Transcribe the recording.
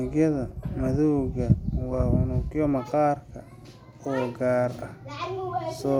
Unugyada madowga waa unugyo maqaarka oo gaar ah oo soo